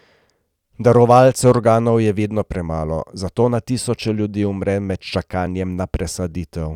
Darovalcev organov je vedno premalo, zato na tisoče ljudi umre med čakanjem na presaditev.